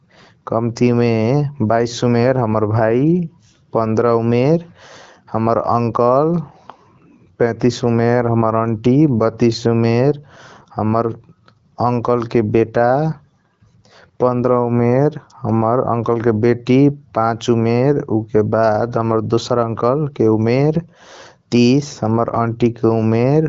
कमती मे बाइस हाम्रा भाई पन्द्र उमेर हाम्रा अंकल पैतीस उमेर । हाम्रा आंटी बस्तिस उमेर हाम्रा अंकल ले बेटा पन्द्र उमेर हाम्रा बेटी पाच उमेर उकेबाद हाम्रा दोसार अंकल के उमेर तीस हाम्रा आंटी के उमेर